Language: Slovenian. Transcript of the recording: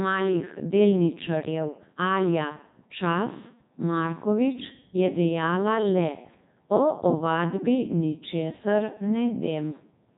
malih delničarjev Alja Čas Markovič je dejala le: 'O ovadbi ničesar ne vem.